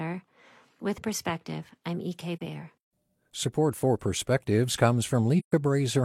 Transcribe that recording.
better. With Perspective, I'm E.K. Bayer. Support for Perspectives comes from Lieff Cabraser,